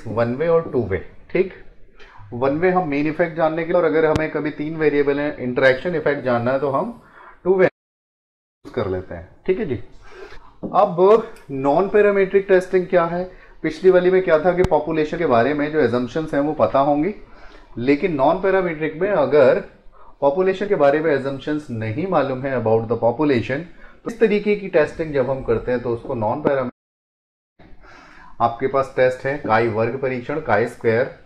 one way और two वे ठीक one way हम मेन इफेक्ट जानने के और अगर हमें कभी तीन वेरिएबल हैं इंटरेक्शन इफेक्ट जानना है तो हम टू वे कर लेते हैं ठीक है जी अब नॉन पैरामीट्रिक टेस्टिंग क्या है पिछली वाली में क्या था कि पॉपुलेशन के बारे में जो एजम्पन्स हैं वो पता होंगी लेकिन नॉन पैरामीट्रिक में अगर पॉपुलेशन के बारे में एजम्पन्स नहीं मालूम है अबाउट द पॉपुलेशन तो इस तरीके की टेस्टिंग जब हम करते हैं तो उसको नॉन पैरामीट्रिक आपके पास टेस्ट है काई वर्ग परीक्षण काई स्क्वायर